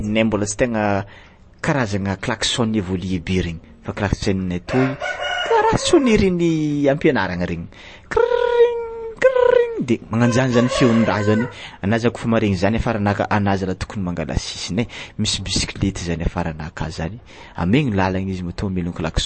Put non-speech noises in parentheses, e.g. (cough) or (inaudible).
aminay tsy tegna de karazagna klakisona evolue be regny fa klakisaona atoy karaha sonern'ny am-pianarangna rengy krrrrrr (noise) de magnajany zany ny feon'ny raha zany ana za kôfa maregny zany afaranao aka ana zala tôkony mangala sisiny e misy bisikleta zany afaranao aka zany amegny lalagna izy matô mamelony klakisaona